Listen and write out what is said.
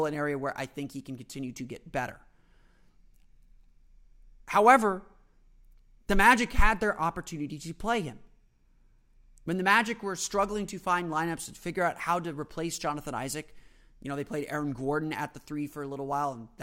an area where I think he can continue to get better. However, the Magic had their opportunity to play him. When the Magic were struggling to find lineups to figure out how to replace Jonathan Isaac, you know, they played Aaron Gordon at the three for a little while, and